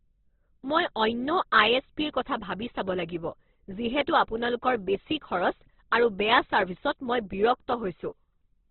মই অন্য I S পিৰ কথা ভাবি চাব লাগিব যিহেতু আপোনালোকৰ বেছি খৰচ আৰু বেয়া ছাৰ্ভিচত মই বিৰক্ত হৈছোঁ।